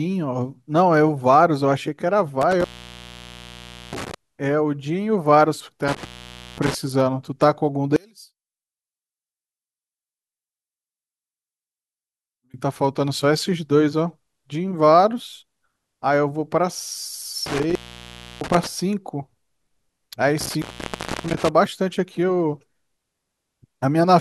ó. Não, é o Varus, eu achei que era Avai, é o Jin e o Varus que tá, precisando. Tu tá com algum deles? Me tá faltando só esses dois, ó. De Invaros. Aí eu vou pra seis. cinco. Aí bastante aqui. O... A minha